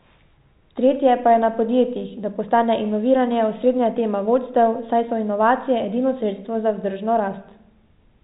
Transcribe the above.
Tretje pa je na podjetjih, da postane inoviranje osrednja tema vodstev, saj so inovacije edino sredstvo za vzdržno rast.